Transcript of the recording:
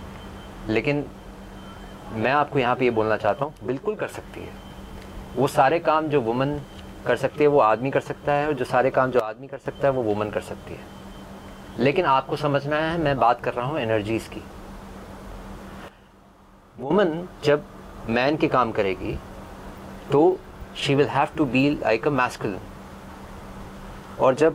लेकिन मैं आपको यहाँ पे ये बोलना चाहता हूँ बिल्कुल कर सकती है वो सारे काम जो वुमेन कर सकती है वो आदमी कर सकता है और जो सारे काम जो आदमी कर सकता है वो वुमेन कर सकती है लेकिन आपको समझना है मैं बात कर रहा हूँ एनर्जीज़ की वुमेन जब मैन के काम करेगी तो she will have to be like a masculine और जब